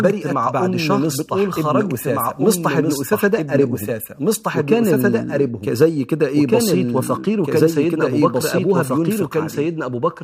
برئت بعد شهر بتقول خرجت مع ام مصطح ابن اثاثه مصطح ابن اثاثه ده قريبهم وكان ال... زي كده ايه بسيط وفقير وكان سيدنا ابو بكر